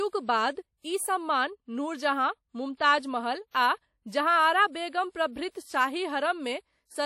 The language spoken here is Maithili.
बाद ई सम्मान नूरजहाँ, मुमताज महल, आ जहाँआरा बेगम प्रभृत, शाही हरममे